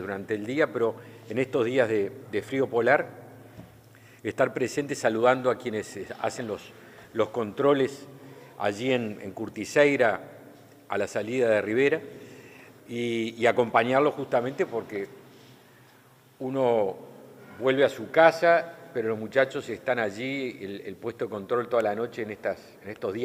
durante el día, pero en estos días de, frío polar, estar presente saludando a quienes hacen los, los controles allí en, en, Curtiseira, a la salida de Rivera, y, acompañarlos justamente porque uno vuelve a su casa, pero los muchachos están allí, el, puesto de control toda la noche en, estas, en estos